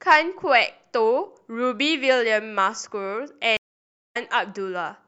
Kan Kwok Toh Rudy William Mosbergen and Abdullah